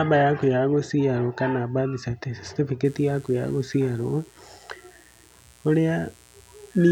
namba yaku ya gũciarwo kana birth certificate yaku ya gũciarwo ũrĩa